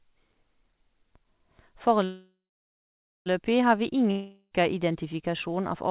Foreløpig har vi ingen sikker identifikasjon av